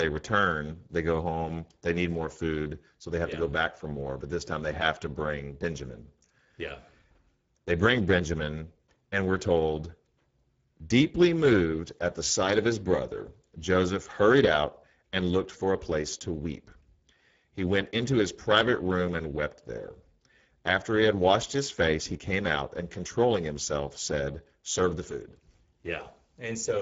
they return, they go home, they need more food, so they have yeah. to go back for more, but this time they have to bring Benjamin. Yeah. They bring Benjamin, and we're told, deeply moved at the sight of his brother, Joseph hurried out and looked for a place to weep. He went into his private room and wept there. After he had washed his face, he came out and controlling himself said, Serve the food. Yeah. And